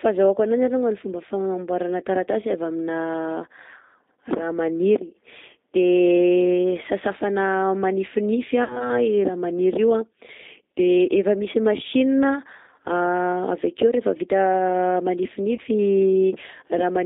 fazahoako ananjy alongany fomba fagnamboarana taratasy avy amina raha maniry, de sasafana manifinify i raha maniry io an, de efa misy machine avy akeo rehefa vita manifinify i raha